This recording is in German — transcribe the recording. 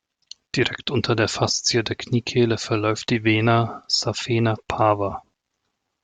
Direkt unter der Faszie der Kniekehle verläuft die Vena saphena parva.